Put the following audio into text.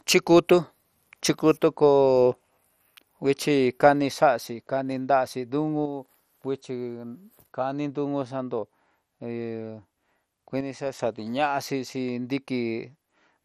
xhikutu, xhikutu kó nguichi kaní xaxhi, kani nraxhi d u nguichí kani d u santo, hé kuidiña xadiñaxhí xixi nriki